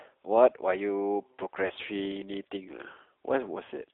what were you procrastinating what was that